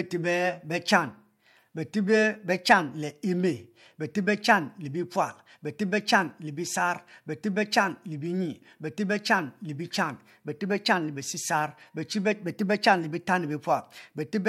befeb bechan le mle befeb bechan le bipual befeb be chan le bisar befeb bechan le binyi beteb bechan le bichan befeb bechan le bisisar befeb bechan le bitanyi bipual beteb